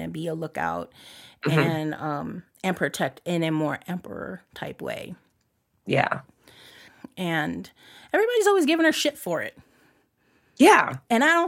and be a lookout mm-hmm. and um and protect in a more emperor type way. Yeah. And everybody's always giving her shit for it. Yeah. And I don't